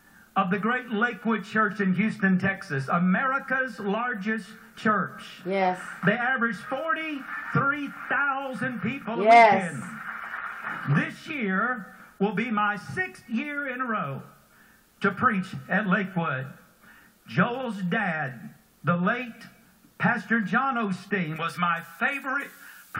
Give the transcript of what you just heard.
of the great Lakewood Church in Houston, Texas, America's largest church. Yes. They averaged 43,000 people yes. a weekend. This year will be my sixth year in a row to preach at Lakewood. Joel's dad, the late Pastor John Osteen, was my favorite